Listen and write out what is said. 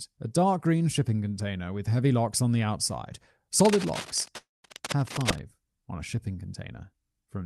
a dark green shipping container with heavy locks on the outside. Solid locks have five on a shipping container, from